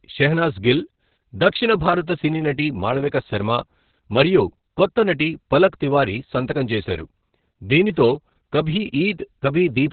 షెహనాజ్ గిల్, దక్షిణ భారత సినీ నటి మాళవిక శర్మ మరియు కొత్త నటి పలక్ తివారీ సంతకం చేశారు, దీనితో కభీ ఈద్ కభీ